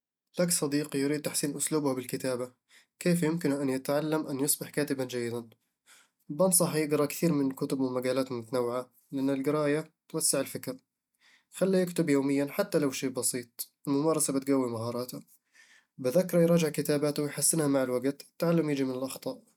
لك صديق يريد تحسين أسلوبه بالكتابة. كيف يمكنه أن يتعلم أن يصبح كاتبًا جيدًا؟ بنصحه يقرأ كثير من كتب ومقالات متنوعة، لأن القراية توسّع الفكر خلّه يكتب يوميًا حتى لو شي بسيط، الممارسة بتقوّي مهارته بذكره يراجع كتاباته ويحسنها مع الوقت، التعلم يجي من الأخطاء